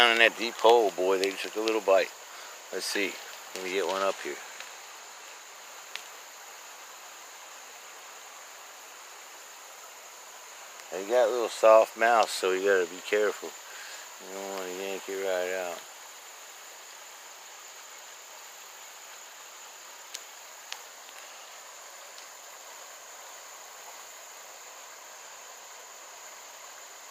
in that deep hole, boy, they took a little bite. Let's see. Let me get one up here. They got a little soft mouth, so you gotta be careful. You don't want to yank it right out.